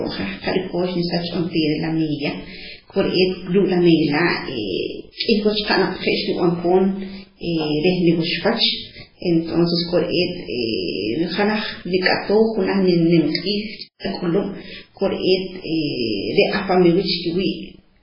qa' rukoor xnisach onteera la meeya kore'eet ruu' la meeya laa' k'ih wach qa' naq ttaqee' xnub'an koon reh niwuxpach entonces kore'eet janaj nik'atooj junaj nimq'iij chi la k'ulub' kore'eet re' ahpa' meer wii' chi kiwii'